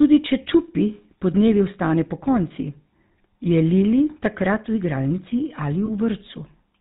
Tudi če Čupi podnevi ostane pokonci, je Lili takrat v igralnici ali v vrtcu.